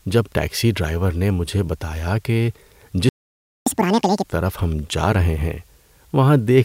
جب taxi driver نے مجھے بتایا کہ جس پرانے قلعے کی طرف ہم جا رہے ہیں وہاں دیکھنے